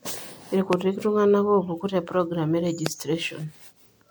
Irkutik tung'anak oopuku te program e registration.